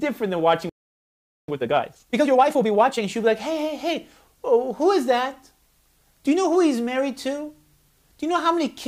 different than watching with the guys. Because your wife will be watching and she'll be like, hey, hey, hey, oh, who is that? Do you know who he's married to? Do you know how many kids